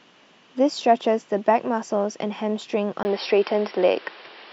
this stretches the back muscles and hamstring on the straightened leg